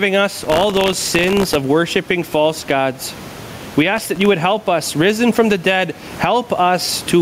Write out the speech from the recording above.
us all those sins of worshiping false gods. We ask that you would help us, risen from the dead, help us to